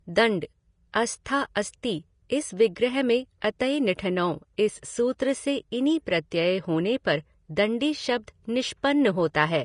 दण्डः अस्था अस्ति इस विग्रह में अतइनिठनौ इस सूत्र से इनि प्रत्यय होने पर दण्डी शब्द निष्पन्न होता है।